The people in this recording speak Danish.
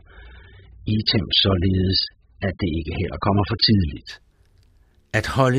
Item således, at det ikke heller kommer for tidligt. At holde